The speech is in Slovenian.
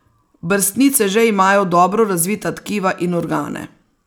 Brstnice že imajo dobro razvita tkiva in organe.